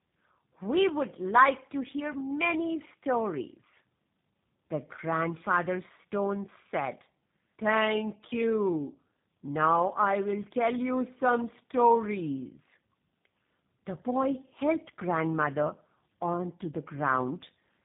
We would like to hear many stories. The grandfather stone said, Thank you. Now I will tell you some stories. The boy helped grandmother onto the ground.